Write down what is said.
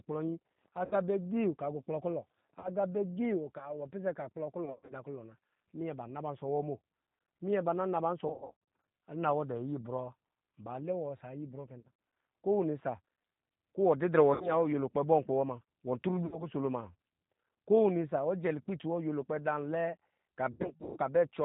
gukplɔ yi, bɛ gi ɨkagukplɔ kulɔ, aga bɛ gi ɔ pisɛ ka kplɔ kulɔ kiyi da kulɔ na minyɛ ba naba nsɔ wɔ mo, minyɛ ba na na ba nsɔ wɔ ina wɔdo yi brɔwo ba lɛwɔ sɔ yibrɔ ke na ko wini sa kɔ̄ wididrɛ yɔ nyiyawɔ, wɔ̄ turibliwɔ kuso lo ma, ko wini sa ɔjɛ lukpɛ isi wɔ yolɛ kpɛ da nlɛ kabɛ nkpi ka bɛ cɔ